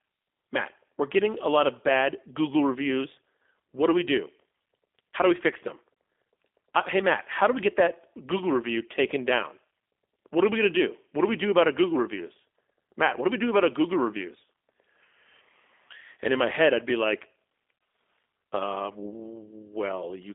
Matt, we're getting a lot of bad Google reviews. What do we do? How do we fix them? Uh, hey, Matt, how do we get that Google review taken down? What are we going to do? What do we do about our Google reviews? Matt, what do we do about a Google reviews? And in my head, I'd be like, uh, well, you